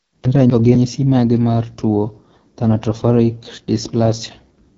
To gin ranyisi mage mar tuo thanatophoric dysplasia?